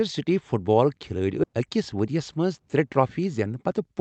city football کھلٲڑۍ ٲسۍ أکس ؤرۍ یس منٛز ترے ٹرافی زیننہٕ پتہٕ